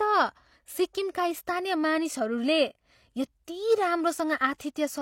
त सिक्किमका स्थानीय मानिसहरूले यति राम्रोसँग आतिथ्य